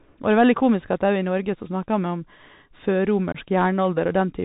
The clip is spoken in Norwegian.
Og det er veldig komisk at òg i Norge så snakker vi om førromersk jernalder og den